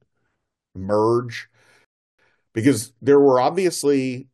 merge? Because there were obviously